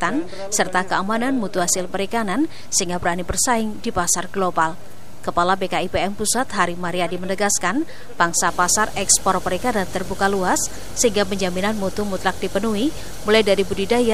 serta keamanan mutu hasil perikanan sehingga berani bersaing di pasar global. Kepala BKIPM Pusat Hari Mariadi menegaskan, pangsa pasar ekspor perikanan terbuka luas sehingga penjaminan mutu mutlak dipenuhi mulai dari budidaya